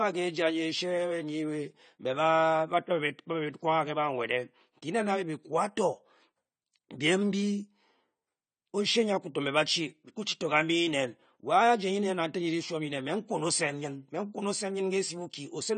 ke aar nye ashie nye mbe ba kwa le bawed eh ntuene ba kwa tor mbe oswe nye ku tor mbe ba chi ina ntengi me sel ben nye le oshee boki